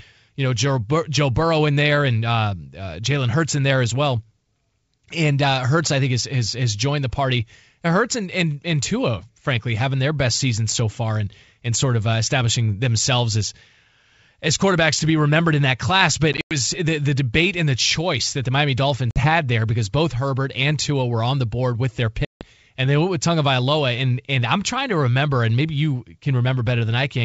you know Joe, Bur- Joe Burrow in there and uh, uh, Jalen Hurts in there as well. And uh, Hurts, I think, has, has, joined the party. Hurts and, and, and Tua, frankly, having their best season so far and, and sort of uh, establishing themselves as as quarterbacks to be remembered in that class. But it was the, the debate and the choice that the Miami Dolphins had there because both Herbert and Tua were on the board with their pick. And they went with Tagovailoa, and and I'm trying to remember, and maybe you can remember better than I can,